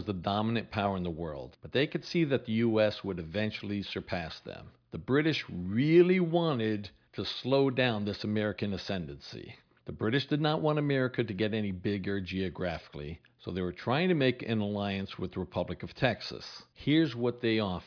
the dominant power in the world, but they could see that the US would eventually surpass them. The British really wanted to slow down this American ascendancy. The British did not want America to get any bigger geographically, so they were trying to make an alliance with the Republic of Texas. Here's what they offered